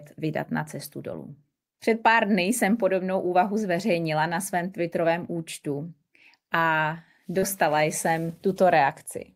vydat na cestu dolů. Před pár dny jsem podobnou úvahu zveřejnila na svém Twitterovém účtu a dostala jsem tuto reakci.